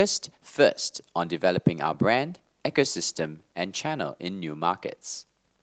first on developing our brand ecosystem and channel in new markets